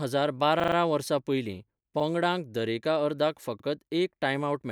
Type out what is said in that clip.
हजार बारा वर्सा पयलीं, पंगडांक दरेका अर्दाक फकत एक टाइमआवट